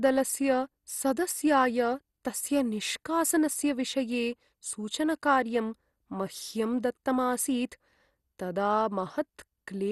दलस्य सदस्याय तस्य निष्कासनस्य विषये सूचनकार्यं मह्यं दत्तम् आसीत् तदा महत्क्लेशम्